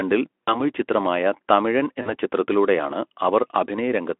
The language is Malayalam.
രണ്ടിൽ തമിഴ് ചിത്രമായ തമിഴൻ എന്ന ചിത്രത്തിലൂടെയാണ് അവർ അഭിനയരംഗത്ത്